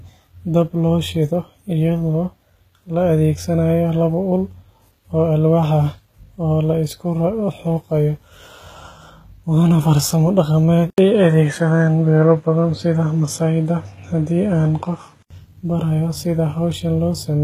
dab loo shido iyadoo la adeegsanayo labo ul oo alwaax ah oo la isku xoqayo, waana farsamo dhaqameed ay adeegsadaan beelo badan sida Maasai-da. Haddii aan qof barayo sida hawshan loo sameeyo,